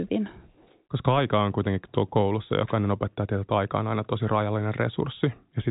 hyvin. Koska aika on kuitenkin tuo koulussa, jokainen opettaja tietää, että aika on aina tosi rajallinen resurssi. Ja sitten